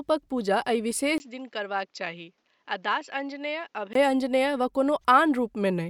रूपक पूजा एहि विशेष दिन करबाक चाही आ दास अंजनेय, अभय अंजनेय वा कोनो आन रूपमे नहि।